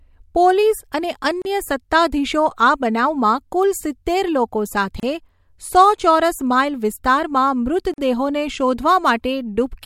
police અને અન્ય સત્તાધીશો આ બનાવમાં કુલ સિત્તેર લોકો સાથે સો ચોરસ માઇલ વિસ્તારમાં મૃતદેહોને શોધવા માટે